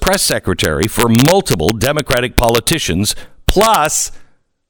press secretary for multiple Democratic politicians, plus